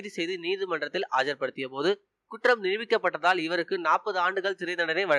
செய்து நீதிமன்றத்தில் ஆஜர்படுத்திய போது குற்றம் நிரூபிக்கப்பட்டதால் இவருக்கு நாற்பது ஆண்டுகள் சிறை தண்டனை